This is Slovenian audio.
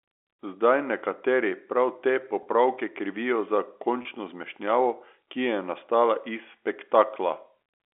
Zdaj nekateri prav te popravke krivijo za končno zmešnjavo, ki je nastala iz spektakla.